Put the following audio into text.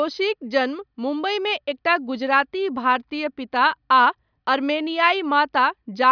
जोशीक जन्म मुंबईमे एकटा गुजराती भारतीय पिता आ अर्मेनियाई माता,